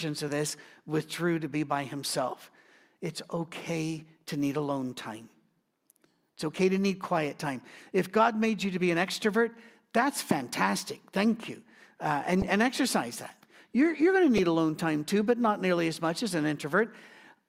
of this, withdrew to be by himself. It's okay to need alone time. It's okay to need quiet time. If God made you to be an extrovert, that's fantastic. Thank you. Uh, and, and exercise that. You're, you're going to need alone time too, but not nearly as much as an introvert.